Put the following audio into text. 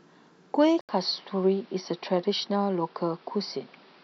Kueh Kasturi is a traditional local cuisine